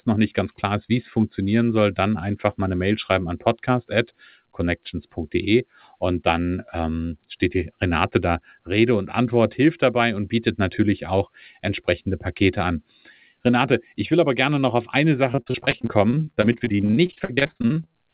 noch nicht ganz klar ist, wie es funktionieren soll, dann einfach mal eine Mail schreiben an podcast.connections.de und dann ähm, steht die Renate da Rede und Antwort, hilft dabei und bietet natürlich auch entsprechende Pakete an. Renate, ich will aber gerne noch auf eine Sache zu sprechen kommen, damit wir die nicht vergessen.